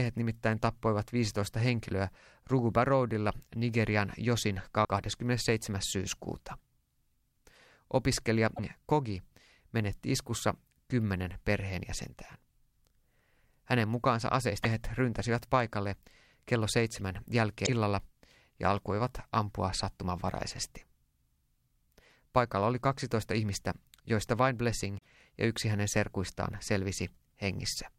miehet nimittäin tappoivat 15 henkilöä Ruguba Roadilla Nigerian Josin 27. syyskuuta. Opiskelija Kogi menetti iskussa kymmenen perheenjäsentään. Hänen mukaansa aseistetut miehet ryntäsivät paikalle kello seitsemän jälkeen illalla ja alkoivat ampua sattumanvaraisesti. Paikalla oli 12 ihmistä, joista vain Blessing ja yksi hänen serkuistaan selvisi hengissä.